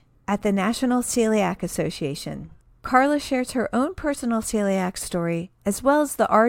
at the National Celiac Association. Carla shares her own personal celiac story as well as the